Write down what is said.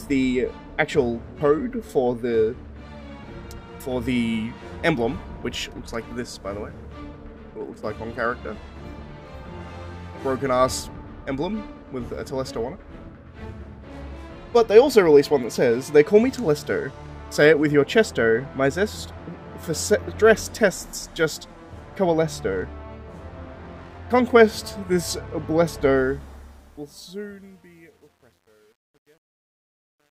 the actual code for the for the emblem, which looks like this, by the way. What it looks like on character. Broken ass emblem with a Telesto on it. But they also released one that says, They call me Telesto. Say it with your chesto. My zest for dress tests just coalescesto. Conquest, this besto, will soon be Represto. Suggest you